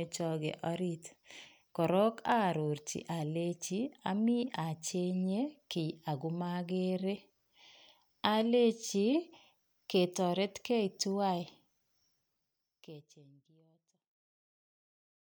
choke oriit, korok arorchi alenchi amii acheng'e kii akomakeree, alenchi ketoretkee tuwai kecheng kioton.